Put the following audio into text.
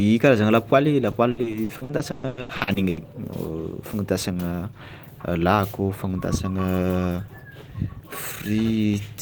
i karazagna lapoaly lapoaly le fagnandasana hanigny regny rengny fagnandasana lako, fagnandasana frity